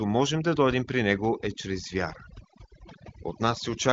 можем да дойдем при Него, е чрез вяра. От нас се очаква